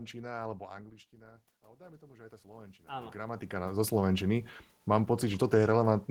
slovenčina alebo angličtina, ale dajme tomu, že aj tá slovenčina, ano. gramatika na, zo slovenčiny, mám pocit, že toto je relevantné